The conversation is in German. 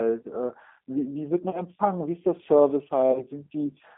halt, äh, wie, wie wird man empfangen, wie ist der Service halt, sind die